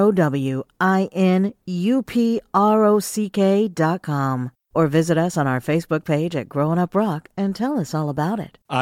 O W I N U P R O C K dot com. Or visit us on our Facebook page at Growing Up Rock and tell us all about it.